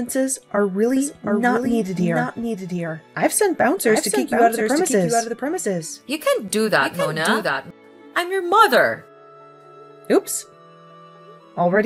are really not needed here. I've sent bouncers to kick you out of the premises. You can't do that, Mona. I'm your mother. Oops. Already